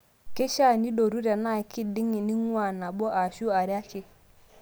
Keishaa nidotu tenaa kiding' ning'uaa nabo ashuu are ake.